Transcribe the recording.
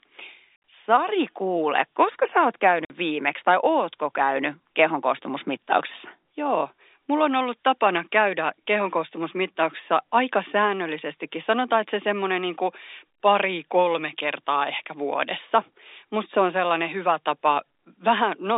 Sari kuule, koska sä oot käynyt viimeksi tai ootko käynyt kehon koostumusmittauksessa? Joo, mulla on ollut tapana käydä kehon koostumusmittauksessa aika säännöllisestikin. Sanotaan, että se semmoinen niin pari-kolme kertaa ehkä vuodessa. Musta se on sellainen hyvä tapa vähän, no